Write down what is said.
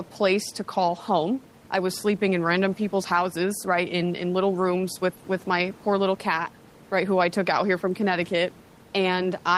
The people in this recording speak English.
place to call home. I was sleeping in random people's houses, right, in in little rooms with with my poor little cat, right, who I took out here from Connecticut, and I